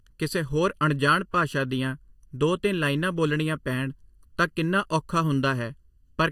ਕਿਸੇ ਹੋਰ ਅਣਜਾਣ ਭਾਸ਼ਾ ਦੀਆਂ ਦੋ ਤਿੰਨ ਲਾਈਨਾਂ ਬੋਲਣੀਆਂ ਪੈਣ ਤਾਂ ਕਿੰਨਾ ਔਖਾ ਹੁੰਦਾ ਹੈ ਪਰ